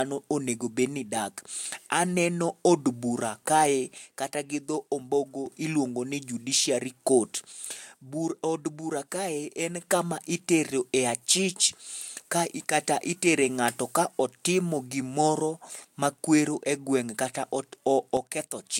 dhano onego obed ni dak. Aneno od bura kae kata gi dho ombogo iluongo ni judiciary court. Bur od bura kae en kama itero e achich ka kata itere ng'ato ka otimo gimoro ma kwero e gweng' kata oketho